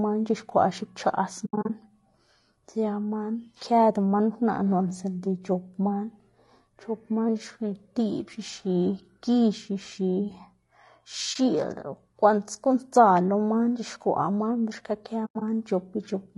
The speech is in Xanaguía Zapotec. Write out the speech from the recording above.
man c̲h̲ixkwaꞌ xipchaꞌs man sia man këda man kwnaꞌ sinda ic̲h̲op man, ic̲h̲op man c̲h̲exi diꞌb, c̲h̲exi gix c̲h̲exi, x̱iꞌl kwantas guꞌn sdzal lo man c̲h̲ixkwaꞌ man ber xka kë man ic̲h̲op ic̲h̲op